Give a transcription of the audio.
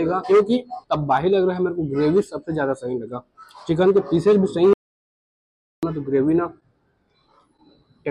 करेगा क्योंकि अब बाहर लग रहा है मेरे को ग्रेवी सबसे ज़्यादा सही लगा चिकन के पीसेस भी सही ना तो ग्रेवी ना